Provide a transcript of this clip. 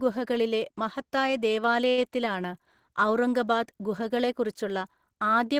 ഗുഹകളിലെ മഹത്തായ ദേവാലയത്തിലാണ് ഔറംഗബാദ് ഗുഹകളെക്കുറിച്ചുള്ള